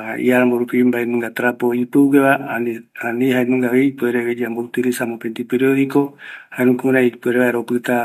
mbaenunga trapo iarambo rupi, ani jaenungavi yaiporu periodico, jukurai opɨta